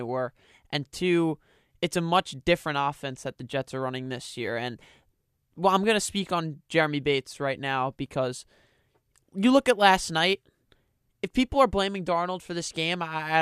were, and two, it's a much different offense that the Jets are running this year. And well, I'm going to speak on Jeremy Bates right now because you look at last night. If people are blaming Darnold for this game, I,